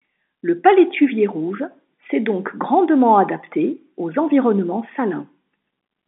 Le palétuvier rouge s’est donc grandement adapté aux environnements salins.